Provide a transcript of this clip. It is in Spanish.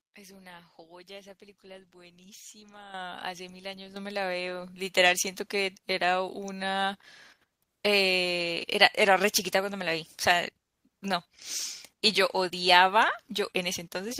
es una joya, esa película es buenísima. Hace mil años no me la veo. Literal, siento que era una... eh, era, era re chiquita cuando me la vi. O sea, no. Y yo odiaba, yo en ese entonces